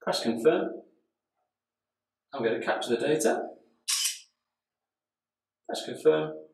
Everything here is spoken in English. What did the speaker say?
press confirm. I'm going to capture the data, press confirm,